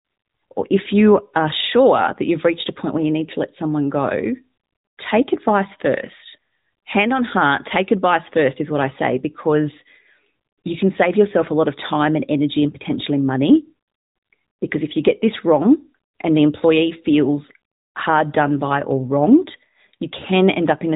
or if you are sure that you've reached a point where you need to let someone go, take advice first. Hand on heart, take advice first is what I say because you can save yourself a lot of time and energy and potentially money. Because if you get this wrong and the employee feels hard done by or wronged, you can end up in a